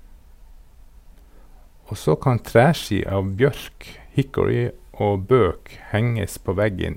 Og så kan treski av bjørk, hickory og bøk henges på veggen